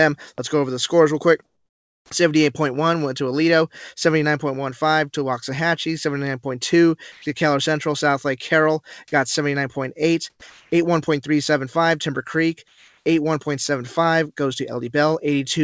them. Let's go over the scores real quick. 78.1 went to Aledo, 79.15 to Waxahachie, 79.2 to Keller Central, Southlake Carroll got 79.8, 81.375 Timber Creek, 81.75 goes to LD Bell,